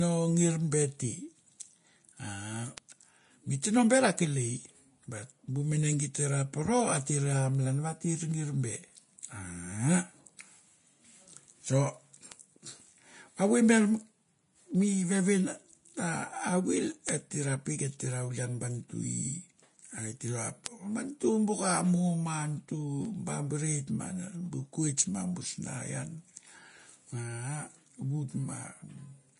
tino ngirbe te umm mi tino ber akelei bat bu mene git ra poro et te ra malan va te ra ngirbe umm. So evoi ber mi vevin a a awil et te ra peuk et te ra awli an ba ntu ei a et ta ra poro ba ntu boka mo ma bu ntu bambarit, ma bu koits ma bu sa ian, aaa vut ma.